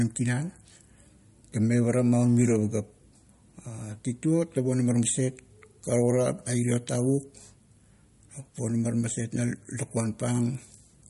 onim tinan, ga mevara maun miro pagap. Tituot la ponamar maset, karukara a iro